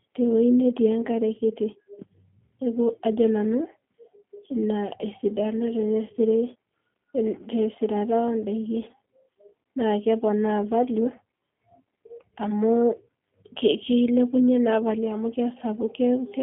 tewoi natii enkare kiti ajo nanu ina esidano tenesiri tesirara nakeponaa value amu kilepumye amu kesapuk